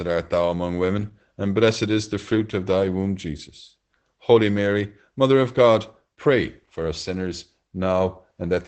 art thou among women, and blessed is the fruit of thy womb, Jesus. Holy Mary, Mother of God, pray for us sinners now and at